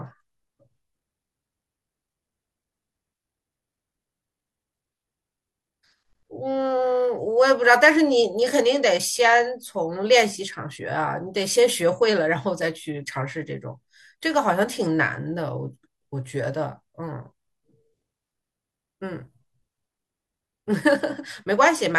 嗯，我也不知道，但是你你肯定得先从练习场学啊，你得先学会了，然后再去尝试这种，这个好像挺难的，我我觉得，嗯嗯，没关系，买